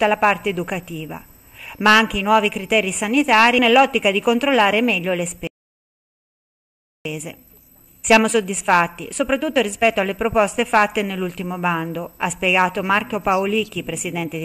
la parte educativa, ma anche i nuovi criteri sanitari nell'ottica di controllare meglio le spese. Siamo soddisfatti, soprattutto rispetto alle proposte fatte nell'ultimo bando, ha spiegato Marco Paolichi, presidente di